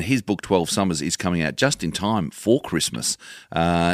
his book Twelve Summers is coming out just in time for Christmas. Uh,